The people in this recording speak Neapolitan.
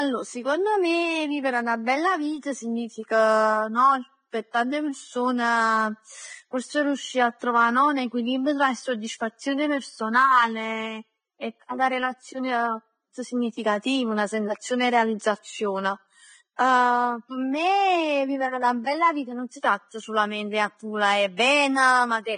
Allor sicond me a vivere 'na bella vit signific no? Per tante person, forse riuscì 'a trovà no? N'equilibrio tra soddisfazione personale e la relazione significativa, 'na relazione 'e realizzazion. P' me vivere 'na bella vita nun si tratta sul 'e accumulà 'e ben material,